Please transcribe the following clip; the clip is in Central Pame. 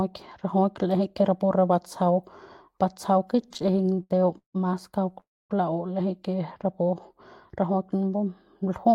l'eje ke rapu batsjau batsjau kichjiñ ndeu mas kauk la'u l'eje ke rapu rajuik lju'u